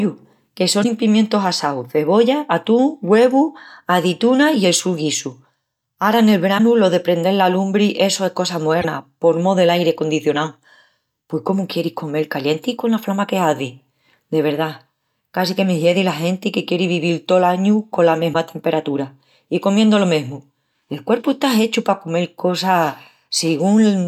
que sonin pimientus assaus, cebolla, atún, güevus, azitunas i el su guisu. Ara nel branu lo de prendel la lumbri essu es cosa moerna por mó del'airi condicionau. Pui cómu quieris comel calienti cona flama que hazi? De verdá, quasi que me hiedi la genti que quieri vivil tol añu cola mesma temperatura i comiendu lo mesmu. El cuerpu está hechu pa comel cosas sigún